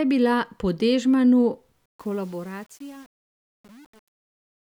bila po Dežmanu kolaboracija, ki ni bila